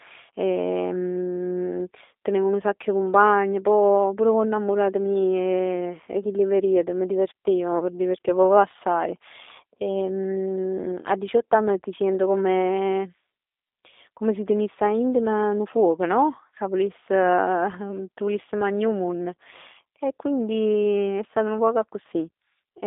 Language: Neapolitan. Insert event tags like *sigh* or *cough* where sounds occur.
e *hesitation* tenev nu sacc 'e cumpagn, poi pur cu 'o 'nnammurat meje 'e chilli periodi m'addivertev, m'addivertev proprio assaje. *hesitation* E a diciott'ann t' sient come, come si teniss aint n- nu fuoc no? Ca vuliss, t' vuliss magnà 'o munn. E quindi è stato nu poc accussì. *hesitation*